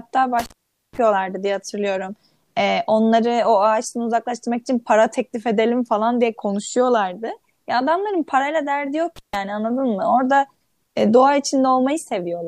Hatta yapıyorlardı diye hatırlıyorum. E, onları o ağaçtan uzaklaştırmak için para teklif edelim falan diye konuşuyorlardı. Ya adamların parayla derdi yok yani anladın mı? Orada e, doğa içinde olmayı seviyorlar.